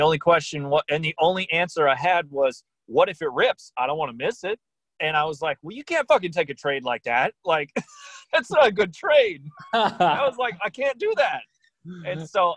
only question what? and the only answer I had was what if it rips? I don't want to miss it. And I was like, well, you can't fucking take a trade like that. Like, that's not a good trade. I was like, I can't do that. And so